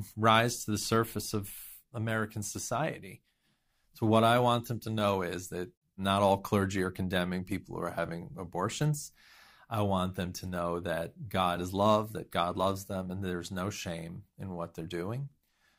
rise to the surface of American society. So, what I want them to know is that not all clergy are condemning people who are having abortions. I want them to know that God is love, that God loves them, and there's no shame in what they're doing,